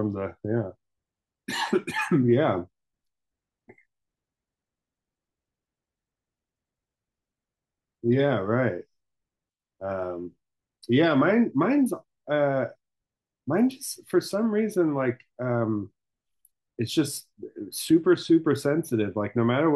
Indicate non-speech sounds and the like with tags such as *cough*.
from the yeah. *laughs* Yeah. Yeah, right. Um yeah, mine mine's uh Mine just, for some reason, like, um, it's just super, super sensitive. Like, no matter